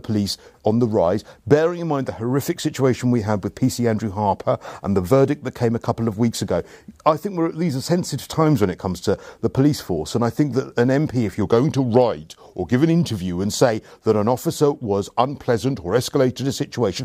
police on the rise, bearing in mind the horrific situation we had with PC Andrew Harper and the verdict that came a couple of weeks ago. I think we're at these are sensitive times when it comes to the police force, and I think that an MP, if you're going to write or give an interview and say that an officer was unpleasant or escalated a situation,